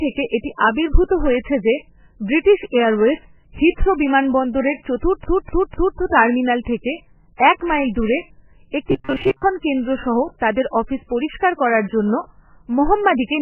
থেকে এটি আবির্ভূত হয়েছে যে ব্রিটিশ এয়ারওয়েজ হিথ্রো বিমানবন্দরের চতুর্থ টার্মিনাল থেকে এক মাইল দূরে একটি প্রশিক্ষণ কেন্দ্র সহ তাদের অফিস পরিষ্কার করার জন্য মোহাম্মিদিকে